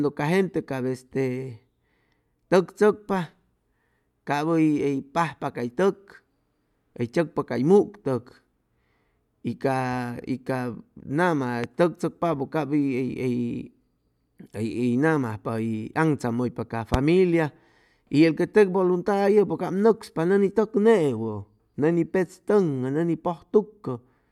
ca gente cap este tʉk tzʉcpa cap hʉy hʉy pajpa cay tʉk hʉy tzʉcpa cay mugtʉk y ca y ca nama tʉk tzʉcpapʉ cap hʉy hʉy hʉy nama ajpoa hʉy aŋtzamʉypa ca familia y el que teg vulunta yechpa cap nʉcspa nʉni tʉk newʉ nʉni petz tʉŋʉ nʉni pʉj tucʉ